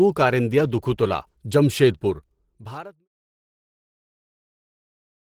کارندیہ دُکھُو تولا، جمشیدپور، بھارت میں مقیم ایک سنتھالی زبان میں لکھنے